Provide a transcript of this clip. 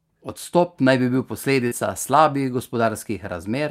Odstop naj bi bil posledica slabih gospodarskih razmer